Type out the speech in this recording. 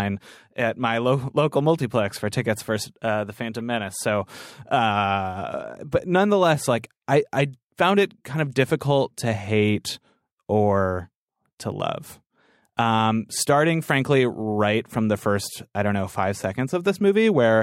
line at my lo- local multiplex for tickets for uh, The Phantom Menace. So, uh, but nonetheless, like I, I found it kind of difficult to hate or to love. Um, starting, frankly, right from the first, I don't know, five seconds of this movie, where